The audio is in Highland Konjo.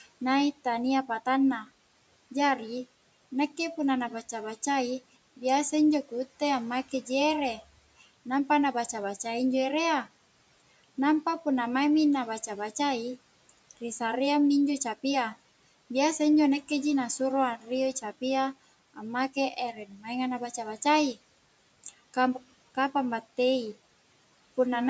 nai tania patanna. Jari, nakke punna na baca-bacai, biasa injo ku itte ammake ji ere nampa na baca-bacai injo erea nampa punna maing mi na baca-bacai ri sareang mi injo capia, biasa injo nakke ji na suro anrio i capia ammake ere nu mainga na baca-bacai, ka-ka pambattei, punna